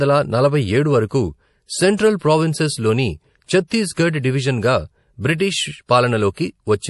నలభై ఏడు వరకు సెంట్రల్ ప్రావిన్సెస్ లోని ఛత్తీస్గఢ్ డివిజన్గా బ్రిటిష్ పాలనలోకి వచ్చింది.